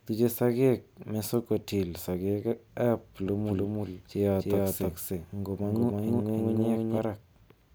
Tuche mesocotyl sokeekab plumule cheyotokse ngomong'u en ngungunyeek barak